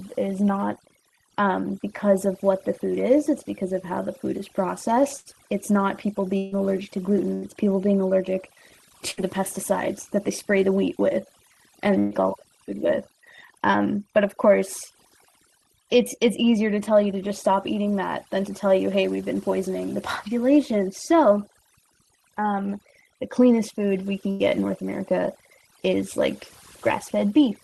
it is not um, because of what the food is. It's because of how the food is processed. It's not people being allergic to gluten. It's people being allergic to the pesticides that they spray the wheat with and make all the food with. Um, but of course it's it's easier to tell you to just stop eating that than to tell you, hey, we've been poisoning the population. So, um, the cleanest food we can get in North America is like grass-fed beef